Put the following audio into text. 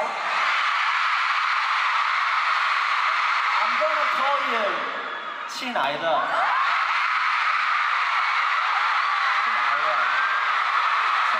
gonna call you 亲爱的。